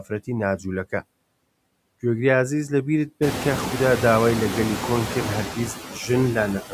ئافرەتی ناجوولەکە گوێگریازیز لە بیرت بێت کە خوددا داوای لەگەلی کۆن کرد هەرگیز ژن لا